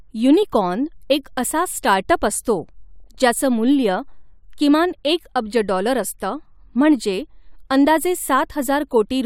unicorn एक असा start up असतो ज्याचं मूल्य किमान एक अब्ज डॉलर असतं म्हणजे अंदाजे सात हजार कोटी